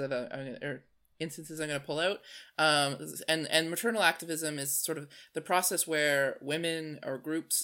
that uh, I, or instances I'm going to pull out. Um, and and maternal activism is sort of the process where women or groups